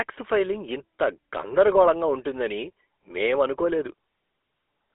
Talks filing ఇంత గందరగోళంగా ఉంటుందని మేం అనుకోలేదు!